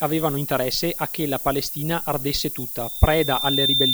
avevano interesse a che la Palestina ardesse tutta, preda alle ribellioni